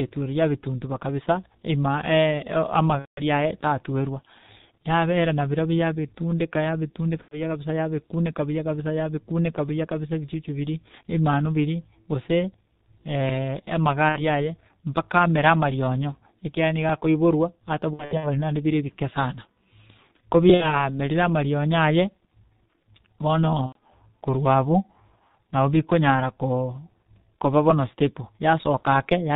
tetweru, yabituntuba kabisa ebima eeh eh o- amaga aria aye tatwera, yabera nabirobio yabitundeka yabitundeka buya kabisa yabikuneka buya kabisa yabikuneka buya kabisa ebichuchu biria, ebimanu biria gose, amaga aria aye, mpaka amera amaroinyo, ekiagera nigo akoiborwa atabwati amarionyo naende bire bike sana. Kobiaaa merire amarionyo aye bono, korwa abwo, nabo bikonyara ko koba bono stable, yasoka ake